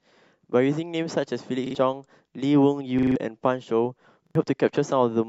by using names such as Felix Cheong Lee Wung Yew and Pan Shou we hope to capture some of them